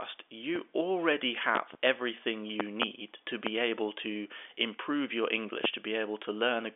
you already have everything you need to be able to improve your English, to be able to learn a